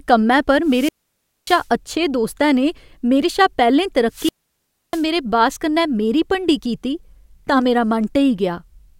कम्मै पर अच्छे दोस्तै ने मेरे शा पैह्लें तरक्की मेरे बास कन्नै मेरी भंडी कीती तां मेरा मन ढेई गेआ।